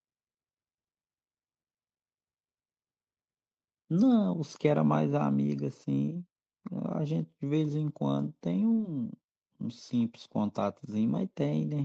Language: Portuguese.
Não, os que era mais amiga, assim, a gente de vez em quando tem um, um simples contatozinho, mas tem, né?